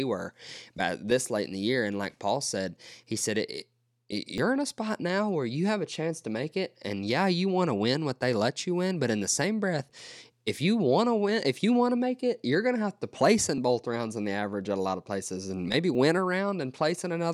were by this late in the year and like paul said he said it, it you're in a spot now where you have a chance to make it and yeah you want to win what they let you win but in the same breath if you want to win, if you want to make it, you're going to have to place in both rounds in the average at a lot of places and maybe win a round and place in another